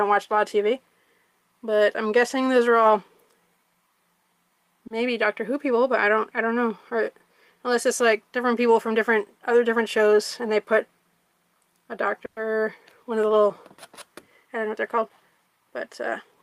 don't watch a lot of TV. But I'm guessing those are all maybe Doctor Who people, but I don't, I don't know. Or, unless it's like different people from different, other different shows, and they put a doctor one of the little, I don't know what they're called, but uh,